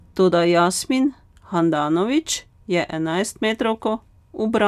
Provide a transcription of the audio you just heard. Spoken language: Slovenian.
Toda Jasmin Handanović je enajstmetrovko ubranil.